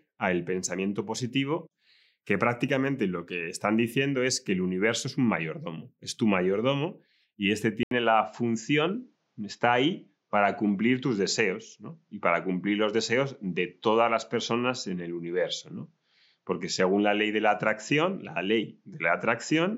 al pensamiento positivo, que prácticamente lo que están diciendo es que el universo es un mayordomo, es tu mayordomo y este tiene la función, está ahí para cumplir tus deseos, ¿no? Y para cumplir los deseos de todas las personas en el universo, ¿no? Porque según la ley de la atracción, la ley de la atracción,